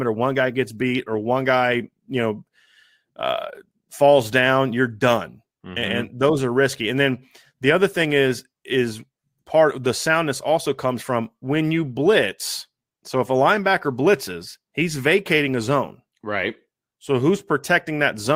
or one guy gets beat or one guy you know uh, falls down, you're done. Mm-hmm. And those are risky. And then the other thing is is part of the soundness also comes from when you blitz. So if a linebacker blitzes, he's vacating a zone. Right. So who's protecting that